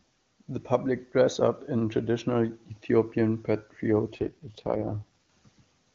The public dress up in traditional Ethiopian patriotic attire.